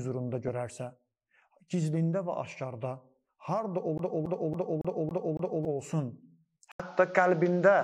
hüzurunda görərsə, gizlində və aşkarda, harda olursa olsun, hətta qəlbində, zehnindən keçənlərin